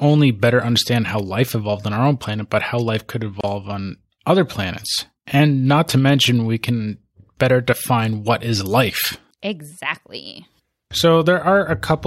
only better understand how life evolved on our own planet, but how life could evolve on other planets. And not to mention, we can better define what is life. Exactly. So, there are a